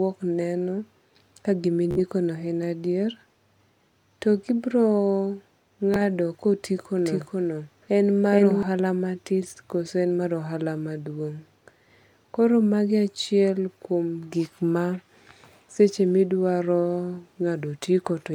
wuok neno ka gima indiko no en adier. To kibiro ng'ado ka otiko no en mar ohala matis koso en mar ohala maduong'. Koro magi achiel kuong gik ma seche miduaro ng'ado otiko to